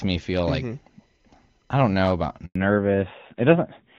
me feel like mm-hmm. I don't know about nervous. It doesn't it